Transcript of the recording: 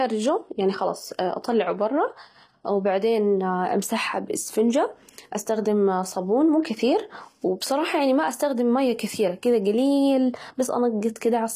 نخرجه يعني خلاص أطلعه برا، وبعدين أمسحها بإسفنجة، أستخدم صابون مو كثير وبصراحة يعني ما أستخدم ماية كثيرة كذا قليل بس أنجط كذا